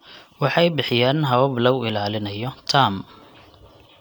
Waxay bixiyaan habab lagu ilaalinayo taam.